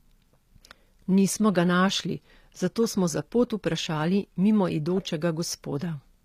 Nismo ga našli, zato smo za pot vprašali mimoidočega gospoda.